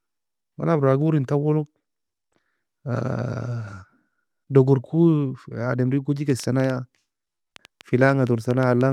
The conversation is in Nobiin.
man abragour en taue log dogour ko ademri torjekesa neia فلان ga torsa naiea علان